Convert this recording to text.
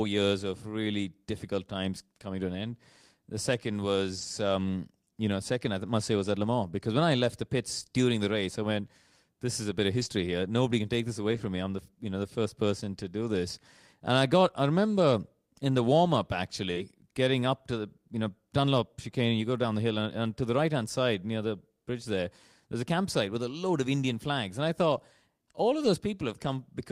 years of really difficult times coming to an end. The second was um, you know second I must say was at Le Mans because when I left the pits during the race, I went this is a bit of history here. Nobody can take this away from me. I'm the you know the first person to do this, and I got I remember in the warm up actually getting up to the you know Dunlop chicane, you go down the hill, and, and to the right hand side near the bridge there, there's a campsite with a load of Indian flags, and I thought. All of those people have come because